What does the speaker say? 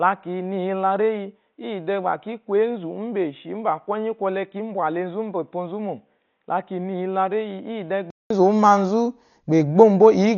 la kì na iyilaréyi íyì dɛɛ gba kǐ kwu enzu úmbèshì úmbà kwɔlɛ kǐ mbwà la enzu úmbà òpo nzú ò, la kì na iyilaréi íyì dɛɛ gbà énzù ó ma nzú, gbà ègbóo mbó ǐ